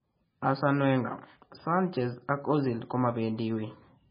Arsene Wenger:Sanchez ak Ozil komabeendi wuii